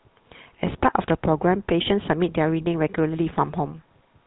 as part of the programme patients submit their readings regularly from home